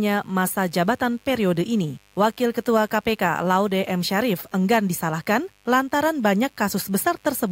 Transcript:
masa jabatan periode ini. Wakil Ketua KPK Laude M. Syarif enggan disalahkan lantaran banyak kasus besar tersebut